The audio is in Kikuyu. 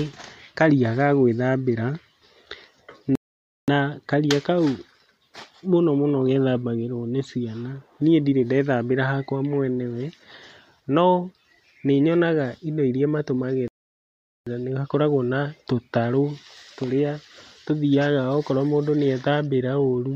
karia ga gwĩthambĩra, na karia kau mũno mũno gethambagĩrwo nĩ ciana, niĩ ndirĩ ndethambĩra hakwa mwenewe, no nĩnyonaga indo iria mahũthagĩra nĩhakoragwo na tũtarũ tũrĩ tũthiaga okorwo mũndũ nĩethambĩra ũrũ